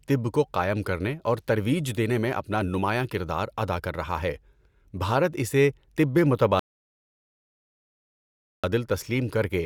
طب کو قائم کرنے اور ترویج دینے میں اپنا نمایاں کردار ادا کر رہا ہے۔ بھارت اسے طبِ متبادل تسلیم کر کے